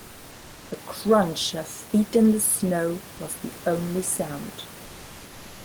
The crunch of feet in the snow was the only sound.